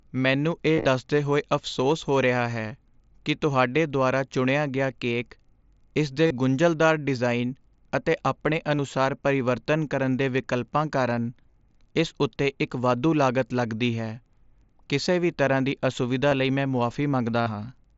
ਮੈਨੂੰ ਇਹ ਦੱਸਦੇ ਹੋਏ ਅਫ਼ਸੋਸ ਹੋ ਰਿਹਾ ਹੈ ਕਿ ਤੁਹਾਡੇ ਦੁਆਰਾ ਚੁਣਿਆ ਗਿਆ ਕੇਕ ਇਸ ਦੇ ਗੁੰਝਲਦਾਰ ਡਿਜ਼ਾਈਨ ਅਤੇ ਆਪਣੇ ਅਨੁਸਾਰ ਪਰਿਵਰਤਨ ਕਰਨ ਦੇ ਵਿਕਲਪਾਂ ਕਾਰਨ ਇਸ ਉੱਤੇ ਇੱਕ ਵਾਧੂ ਲਾਗਤ ਲੱਗਦੀ ਹੈ। ਕਿਸੇ ਵੀ ਤਰ੍ਹਾਂ ਦੀ ਅਸੁਵਿਧਾ ਲਈ ਮੈਂ ਮੁਆਫ਼ੀ ਮੰਗਦਾ ਹਾਂ।